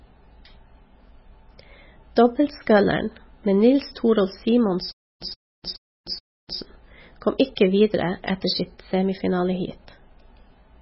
Dobbeltsculleren med Nils-Torolv Simonsen kom ikke videre etter sitt semifinaleheat.